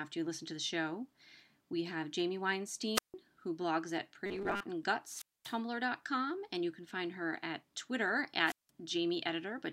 after you listen to the show. We have Jaime Weinstein, who blogs at prettyrottenguts.tumblr.com, and you can find her at Twitter at Jaime Editor, but